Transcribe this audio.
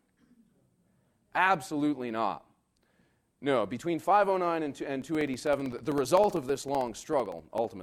Absolutely not. No, between 509 and, 287, the, result of this long struggle, ultimately,